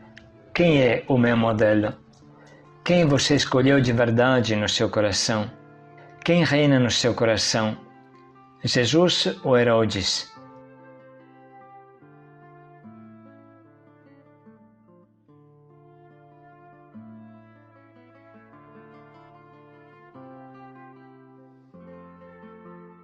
quem é o meu modelo? Quem você escolheu de verdade no seu coração? Quem reina no seu coração? Jesus ou Herodes?